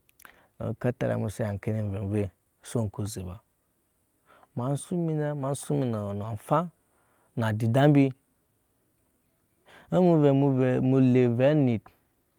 ekatara emu su ya enke ne anvevei su we ŋku oze be ema suŋ emi nɔ ema suŋ emi nɔ na afaŋ na adiida embi emu ovɛ amu lee ovɛ anit